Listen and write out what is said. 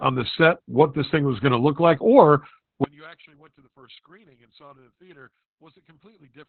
on the set what this thing was going to look like, or when you actually went to the first screening and saw it in the theater, was it completely different